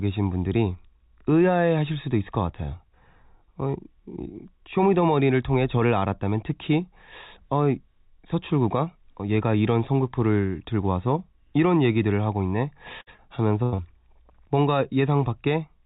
계신 분들이 의아해 하실 수도 있을 것 같아요. 어, 쇼미더머니를 통해 저를 알았다면 특히 어, 서출구가 어, 얘가 이런 성급포를 들고 와서 이런 얘기들을 하고 있네 하면서 뭔가 예상 밖의